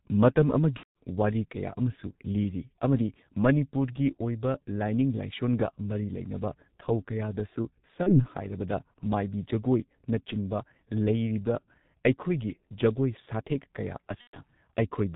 ꯃꯇꯝ ꯑꯃꯒꯤ ꯋꯥꯔꯤ ꯀꯌꯥ ꯑꯃꯁꯨ ꯂꯤꯔꯤ ꯑꯃꯗꯤ ꯃꯅꯤꯄꯨꯔꯒꯤ ꯑꯣꯏꯕ ꯂꯥꯏꯅꯤꯡ ꯂꯥꯏꯁꯣꯟꯒ ꯃꯔꯤ ꯂꯩꯅꯕ ꯊꯧ ꯀꯌꯥꯗꯁꯨ ꯁꯝꯅ ꯍꯥꯏꯔꯕꯗ ꯃꯥꯏꯕꯤ ꯖꯒꯣꯏꯅꯆꯤꯡꯕ ꯂꯩꯔꯤꯕ ꯑꯩꯈꯣꯏꯒꯤ ꯖꯒꯣꯏ ꯁꯥꯊꯦꯛ ꯀꯌꯥ ꯑꯁꯤꯅ ꯑꯩꯈꯣꯏꯕꯨ